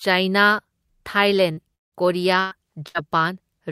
ꯆꯥꯢꯅꯥ, Thailand, Korea, Japan,